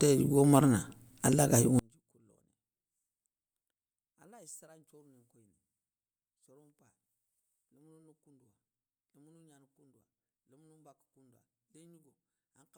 yigo marana alaga yigou ndjikou lonéy. Alay sara nthiorouni nkoy néy, soro mpayi, lémounou koundouwa, lémounou gnana koundouya, lémounou mbaka koundoua, lén gnigo, ankhaw